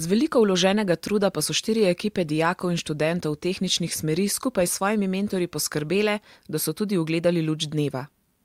Z veliko vloženega truda pa so štiri ekipe dijakov in študentov tehničnih smeri skupaj s svojimi mentorji poskrbele, da so tudi ugledali luč dneva.